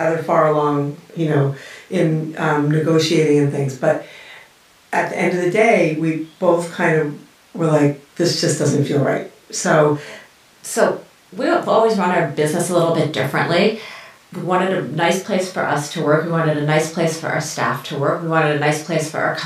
far along, you know, in um, negotiating and things. But at the end of the day, we both kind of were like, this just doesn't feel right. So, so we've always run our business a little bit differently. We wanted a nice place for us to work. We wanted a nice place for our staff to work. We wanted a nice place for our